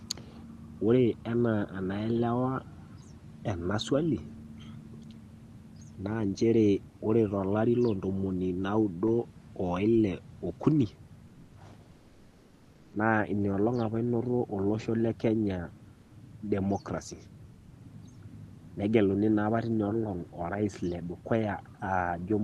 Ore enaa enaelewa ena swali, naa nchere naa ore to olari loo intomonino naudo o Ile okuni, naa Ina olong' opa einoto olosho le Kenya democracy. Negeluni naa opa te Ina olong' orais Le dukuya a Jomo